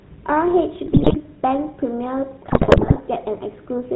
R H B Bank Premier customers get an exclusive